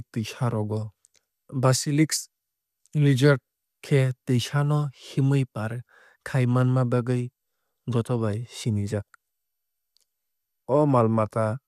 twuisa rogo. Basilisk lizard khe twuisa no himui par khai manma bagwui jotobai sinijak. O mal mata